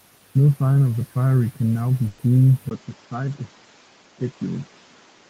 No sign of the priory can now be seen, but the site is scheduled.